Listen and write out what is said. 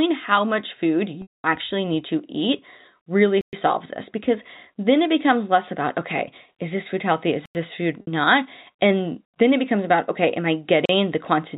how much food you actually need to eat really solves this because then it becomes less about, okay, is this food healthy? Is this food not? And then it becomes about, okay, am I getting the quantity